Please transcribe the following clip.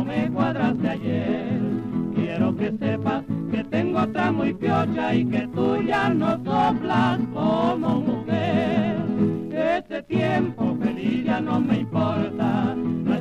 me cuadraste ayer. Quiero que sepas que tengo otra muy piocha y que tú ya no soplas como mujer. Este tiempo feliz ya no me importa, no